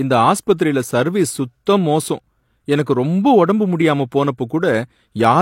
இந்த ஆஸ்பத்திரில சர்வீஸ் சுத்த மோசம், எனக்கு ரொம்ப உடம்பு முடியாம போனப்ப கூட